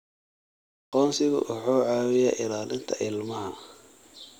Aqoonsigu wuxuu caawiyaa ilaalinta ilmaha.